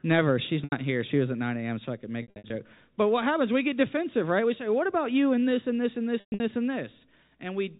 Never. She's not here. She was at 9 a.m., so I could make that joke. But what happens? We get defensive, right? We say, What about you and this and this and this and this and this? And we,